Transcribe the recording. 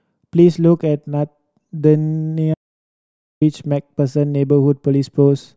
please look at Nathanial reach Macpherson Neighbourhood Police Post